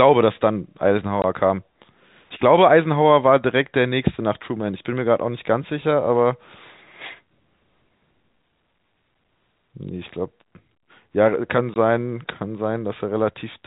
glaube, dass dann Eisenhower kam. Ich glaube, Eisenhower war direkt der nächste nach Truman. Ich bin mir gerade auch nicht ganz sicher, aber nee, ich glaube, ja, kann sein, kann sein, dass er relativ